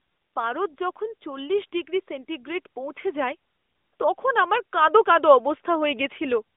পারদ যখন চল্লিশ ডিগ্রি সেন্টিগ্রেড পৌঁছে যায়, আমার তখন কাঁদো কাঁদো অবস্থা হয়ে গেছিল।